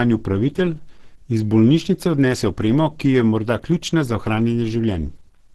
upravitelj iz bolnišnice odnese opremo, ki je morda ključna za ohranjanje življenj.